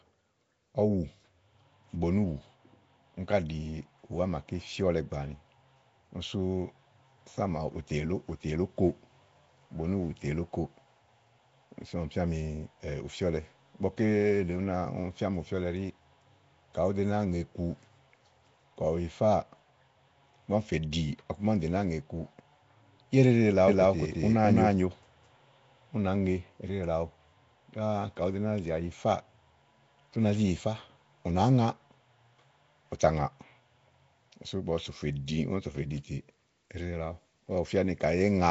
ɔ̀wù, onú wú úni ká ɖìi ùwá màaké fíɔlɛ gbàa àni. Úni sú sã màaɖu ù tè yìlè ókoò. Ubonúwù tè yìlè ókòo. Kíni sú ɔmi fía ni ù fíɔlɛ. Ígbɔké lèe ɔmi fía ni ú fíɔlɛ ɖí, ka ùú ɖo nàa ŋè iku. Ka ù yìifá ígbɔ úni fèɖì ɔku màa úni ɖò nááa ŋè iku yá eɖeɖe lèe awu kòtè ú nyo, ú nàáŋe eɖeɖe lèe awu úni ka ùú do ná zi ayifáà, tè ù nàá zí yifá ú nàá ŋa ùtà ŋà ígbɔ ù fía ni káyi èé ŋa